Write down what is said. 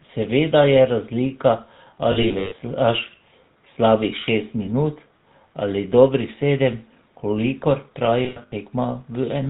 Seveda je razlika, ali veslaš slabih šest minut ali dobrih sedem, kolikor traja tekma v